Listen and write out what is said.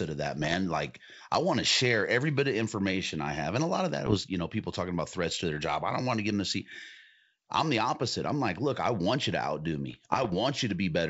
of that, man. Like I want to share every bit of information I have. And a lot of that was, you know, people talking about threats to their job. I don't want to give them a seat. I'm the opposite. I'm like, look, I want you to outdo me. I want you to be better